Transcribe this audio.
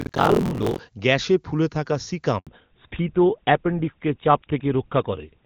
কারণ হল গ্যসে ফুলে থাকা সিকাম, স্ফীত অ্যাপেণ্ডিক্সকে চাপ থেকে রক্ষা করে।